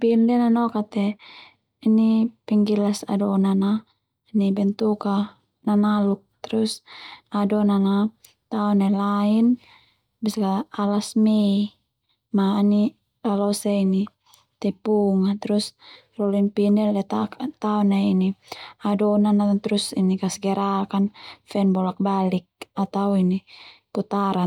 pin ndia nanoka te ini penggilas adonan a bentuk a nanaluk, terus adonan a tao nai lain besak ka alas mei ma lalose tepung a terus rolin pin ndia taon nai adonan a terus kasgerak an fen bolak balik atau ini putaran